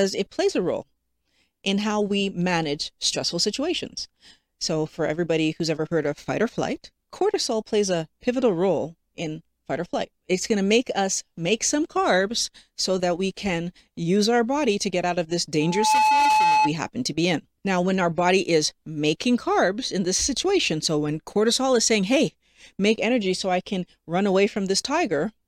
it plays a role in how we manage stressful situations. So, for everybody who's ever heard of fight or flight, cortisol plays a pivotal role in fight or flight. It's going to make us make some carbs so that we can use our body to get out of this dangerous situation that we happen to be in. Now, when our body is making carbs in this situation, so when cortisol is saying, hey, make energy so I can run away from this tiger,